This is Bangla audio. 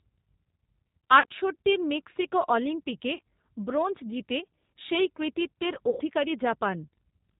আটষট্টির মেক্সিকো অলিম্পিকে ব্রোঞ্জ জিতে সেই কৃতিত্বের অধিকারী জাপান